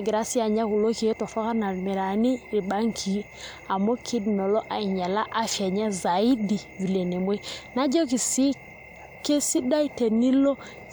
negira taa sii anya kulo keek torrok enaa irmiraani irbangii amu kiidim lelo ainyiala afya enye zaidi vile nemuoi, najoki sii kesidai tenilo